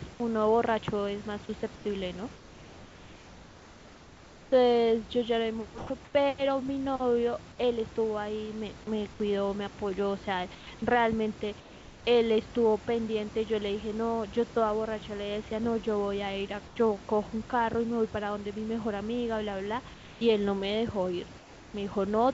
uno borracho es más susceptible, ¿no? Entonces yo lloré mucho, pero mi novio, él estuvo ahí, me, me cuidó, me apoyó, o sea, realmente él estuvo pendiente. Yo le dije, no, yo toda borracha le decía, no, yo voy a ir, a- yo cojo un carro y me voy para donde mi mejor amiga, bla, bla, y él no me dejó ir. Me dijo, no,